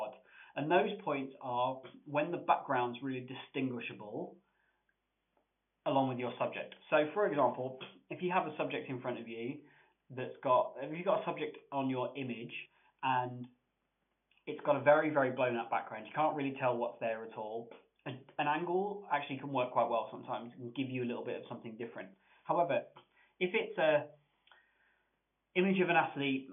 odd. And those points are when the background's really distinguishable along with your subject. So for example, if you have a subject in front of you that's got, if you've got a subject on your image and it's got a very, very blown up background. You can't really tell what's there at all. An, an angle actually can work quite well sometimes and give you a little bit of something different. However, if it's a image of an athlete